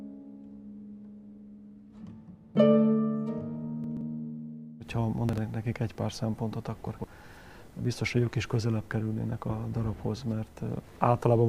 hogyha mondanék nekik egy pár szempontot, akkor biztos, hogy ők is közelebb kerülnének a darabhoz, mert általában